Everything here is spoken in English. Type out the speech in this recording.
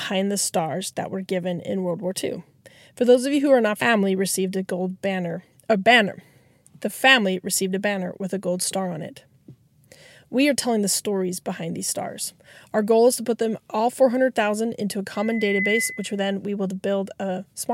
behind the stars that were given in World War II. For those of you who are not family, received a gold banner, a banner. The family received a banner with a gold star on it. We are telling the stories behind these stars. Our goal is to put them all 400,000 into a common database, which then we will build a